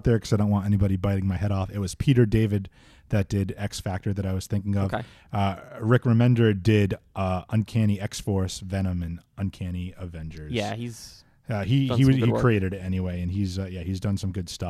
there because I don't want anybody biting my head off. It was Peter David that did X Factor that I was thinking of. Okay. Uh, Rick Remender did uh, Uncanny X Force, Venom, and Uncanny Avengers. Yeah, he's uh, he he, was, he created it anyway, and he's uh, yeah he's done some good stuff.